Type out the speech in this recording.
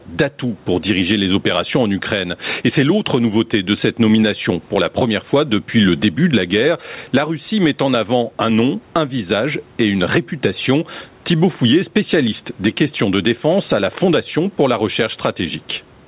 d'atouts pour diriger les opérations en Ukraine. Et c'est l'autre nouveauté de cette nomination. Pour la première fois depuis le début de la guerre, la Russie met en avant un nom, un visage et une réputation. Thibaut Fouillet, spécialiste des questions de défense à la Fondation pour la recherche stratégique.